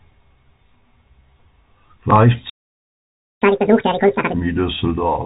Gleichzeitig besuchte er die Kunstakademie Düsseldorf.